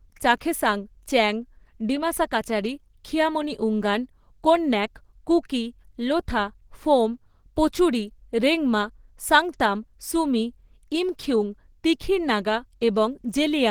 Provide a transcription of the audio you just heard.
চাখেসাং, চ্যাং, ডিমাসা কাচারি, খিয়ামনিউঙ্গান, কোন্যাক, কুকি, লোথা, ফোম, পোচুরি, রেংমা, সাংতাম, সুমি, ইমখিউং, তিখির নাগা এবং জেলিয়াং।